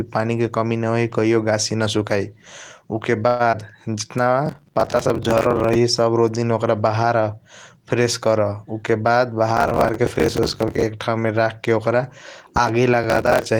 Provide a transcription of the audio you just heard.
पनि के कमी न होई कहियों गसस न सुखाई उके बाद जतन पता ओट झरला रही । सब रोज दिन ओकर जहर बाहर फ्रेश कर के बाद बाहर के फ्रेश आकर के एक ठाऊ रख के ओकर आगी लगड़ा